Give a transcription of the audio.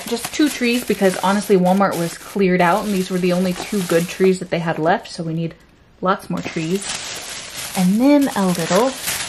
just two trees because honestly Walmart was cleared out and these were the only two good trees that they had left so we need lots more trees. And then a little